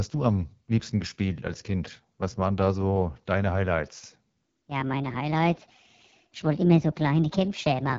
hast du am liebsten gespielt als Kind? Was waren da so deine Highlights? Ja, meine Highlights. Ich wollte immer so kleine Kämpfe machen,